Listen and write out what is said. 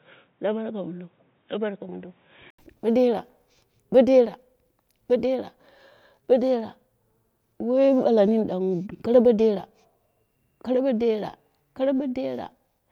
bo dera bo dera, bo dera, bo dera wai waimini dunghu kara ɓo dera kuwu bo dera kara bo dera